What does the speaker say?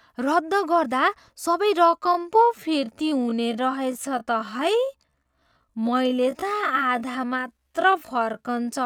रद्द गर्दा सबै रकम पो फिर्ती हुने रहेछ त है? मैले त आधा मात्र फर्किन्छ